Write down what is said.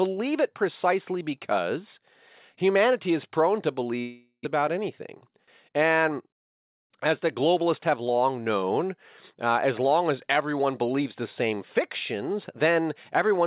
believe it precisely because humanity is prone to believing about anything. And as the globalists have long known, uh, as long as everyone believes the same fictions, then everyone's